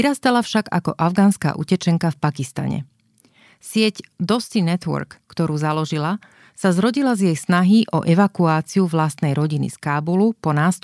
vyrastala však ako afgánska utečenka v Pakistane. Sieť Dosti Network, ktorú založila, sa zrodila z jej snahy o evakuáciu vlastnej rodiny z Kábulu po nástupe